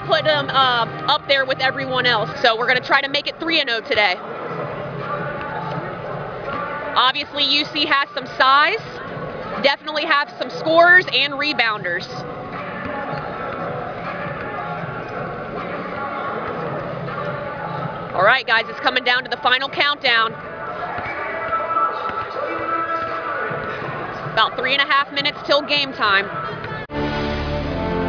put them uh, up there with everyone else. So we're going to try to make it three and zero oh today. Obviously, UC has some size definitely have some scorers and rebounders. All right, guys, it's coming down to the final countdown. About three and a half minutes till game time.